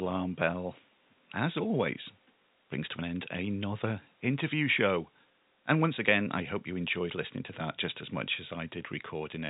alarm bell, as always brings to an end another interview show. And once again, I hope you enjoyed listening to that just as much as I did recording